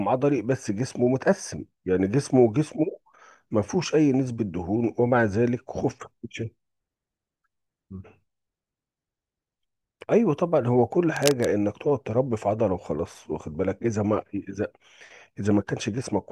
عضلي بس جسمه متقسم يعني جسمه جسمه ما فيهوش اي نسبة دهون ومع ذلك خف ايوه طبعا هو كل حاجة انك تقعد تربي في عضلة وخلاص واخد بالك اذا ما اذا اذا ما كانش جسمك